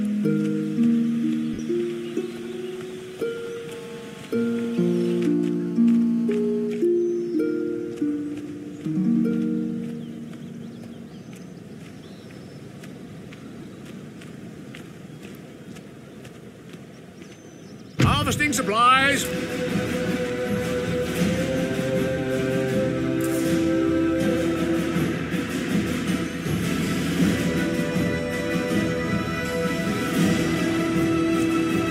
harvesting supplies.